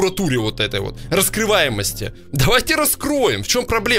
прокуратуре вот этой вот, раскрываемости. Давайте раскроем, в чем проблема,